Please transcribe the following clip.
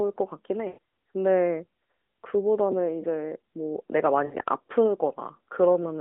것 같긴 해. 근데 그보다는 이제 뭐 내가 만약에 아프거나 그러면은